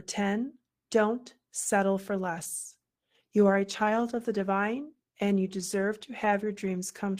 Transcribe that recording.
10 Don't settle for less. You are a child of the divine and you deserve to have your dreams come